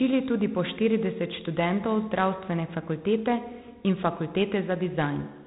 tudi po štirideset študentov zdravstvene fakultete in fakultete za dizajn.